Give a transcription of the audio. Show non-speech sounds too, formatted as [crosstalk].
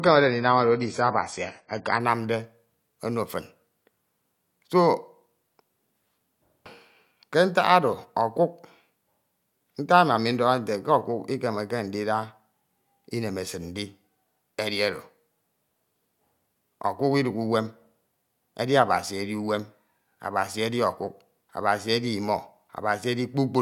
ekemede ndinan ono edise Abasi anamde oro fín so. [hesitation] ke ntak ono ọkuk, ntak emi ami ndọhọde nte ke okuk ikemeke ndida inemesid edi edi ono. Okuk idighe uwem edi Abasi edi uwem, Abasi edi ọkuk, Abasi edi imo, Abasi edi kpukpru mkpo. Kuda ọkuk udiri ke isi. Uda ọkuk udiri ke ìsi umunyeneke ima. Uda ọkuk udira ke ìsi umunamke mkpo uno owu. Ofo udukudekpad mfo, ekpad mfo ọyọhọ, ekud eyin ubuene, umumaña ndisi ọkuk ono nno. Edi unyene Abasi okuk emi edidiana, mekeme ndisi ọkuk emi anam mkpo ono owu, mekeme ndisi ọkuk emi edep ọfọñ ono owu, mekeme ndisi ọkuk edep udia ono owu. Ke akpa ke Akpa edi Abasi idighe ọkuk. Abasi edi uwem, Abasi edi nsọñ idem. Abasi edi imo, Abasi edi kpukpru